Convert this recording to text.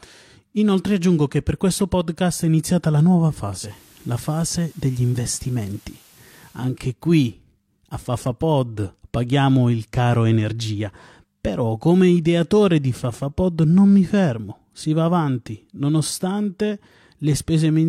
Inoltre aggiungo che per questo podcast è iniziata la nuova fase, la fase degli investimenti. Anche qui a FaffaPod paghiamo il caro energia, però come ideatore di FaffaPod non mi fermo, si va avanti, nonostante le spese